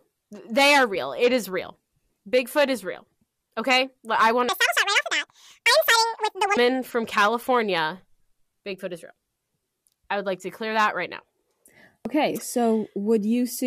They are real. It is real. Bigfoot is real. Okay? I want to establish that right off the bat. I am siding with the woman from California. Bigfoot is real. I would like to clear that right now. Okay, so would you sue